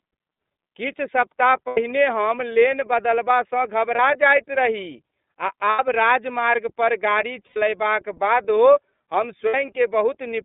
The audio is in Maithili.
किछु सप्ताह पहिने हम लेन बदलबासँ घबरा जाइत रही आ आब राजमार्ग पर गाड़ी चलयबाक बादो हम स्वयंकेँ बहुत